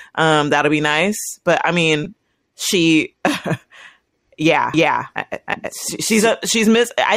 um that'll be nice but i mean she yeah she's a she's miss i